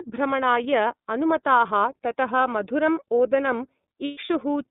मुक्तभ्रमणाय अनुमताः ततः मधुरम् ओदनम्, इक्षुः